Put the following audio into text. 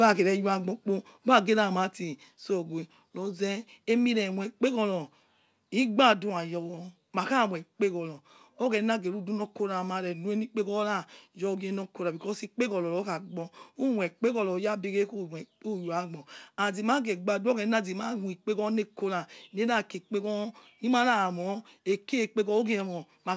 wa khereyor agbor kpo wa garamati sioqui roze emi re moi ikpegoro igadua yor wor makha moi ikpegoror oghene geh rudu nor kora because ikpegoro rokha gbor umoi ikpeghoror oyabi ghe umoipe oya abor and mageh gbadua oghena zima mki ikegoro ne kora ne ra ki kpegor ni mara mor eki ikpegor ugie emo makha